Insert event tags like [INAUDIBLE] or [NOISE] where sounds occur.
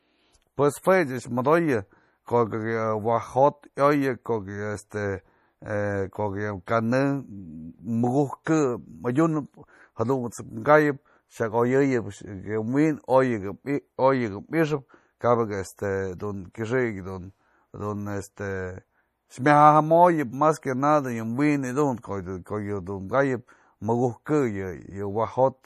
Pues jue ëch modoyë ko'ok yë wa'aj jo'ot yo'oya, ko'ok yë este [HESITATION] ko'ok yë ka'anë muku'ujkë adyunëp jadunt'sëk kayëp xa'ak oyëyëp yëm wi'in, oyëk mi'ixëp kabak este dun kyëxëk dun este myajamoyëp mas que nada yë wi'in ko'o yë dun ka'ayëp muku'ujkë yë wa'aj jo'ot.